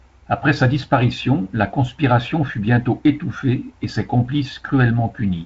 Après sa disparition, la conspiration fut bientôt étouffée et ses complices cruellement punis.